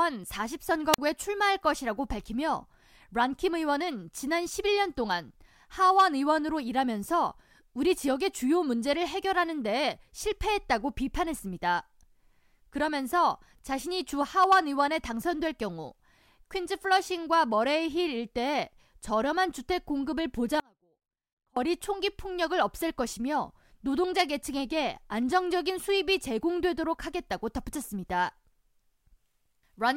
40선거구에 출마할 것이라고 밝히며 란킴 의원은 지난 11년 동안 하원 의원으로 일하면서 우리 지역의 주요 문제를 해결하는 데 실패했다고 비판했습니다. 그러면서 자신이 주 하원 의원에 당선될 경우 퀸즈 플러싱과 머레이 힐 일대에 저렴한 주택 공급을 보장하고 거리 총기 폭력을 없앨 것이며 노동자 계층에게 안정적인 수입이 제공되도록 하겠다고 덧붙였습니다.